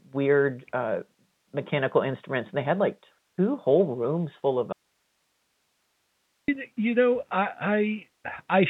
weird uh, mechanical instruments. And they had like two whole rooms full of you you know I, I I